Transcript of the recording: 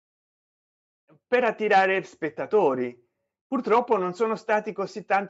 per attirare spettatori purtroppo non sono stati così tanto